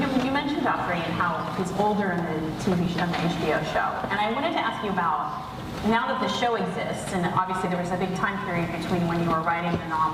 you mentioned Joffrey and how he's older in the TV show, in the HBO show, and I wanted to ask you about now that the show exists, and obviously there was a big time period between when you were writing the novels